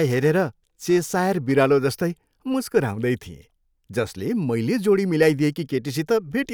हेरेर चेसायर बिरालो जस्तै मुस्कुराउँदै थिए जसले मैले जोडी मिलाइदिएकी केटीसित